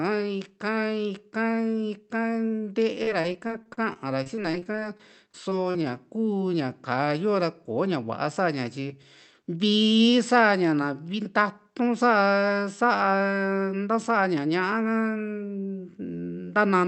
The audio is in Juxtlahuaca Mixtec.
ha ika ika ika ntee ra ika ka´ra sina ika soo ña kuu ñaka´a yo ra kò´o ña va´a sa´ña tyi vii sa´na ña vii ntatu´n sa sa ntasaa ña ñá´a gha ntanana